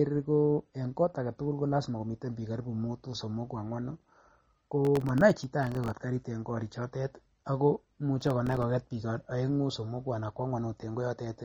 ko en kot aketugul kolasima komiten biik karibu mutu, somoku ang'wanu, koo monoe chito akenge koket karit en korichotet imuche konai koket biik aeng'u, somoku anan kwa ang'wan ot en koyote